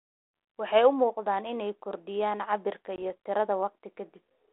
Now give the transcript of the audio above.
Waxay u muuqdaan inay kordhiyaan cabbirka iyo tirada wakhti ka dib.